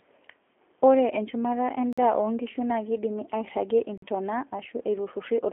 Ore enchumata endaa onkishu naakeidimi airagie intona eshuu eitururi